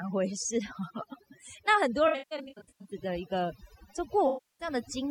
回事。那很多人因为没有这样子的一个，就过样的经